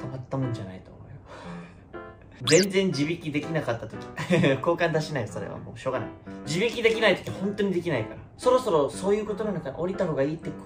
たまったもんじゃないと全然自引きできなかった時 交換出しないそれはもうしょうがない自引きできない時本当にできないからそろそろそういうことなのか降りた方がいいってこ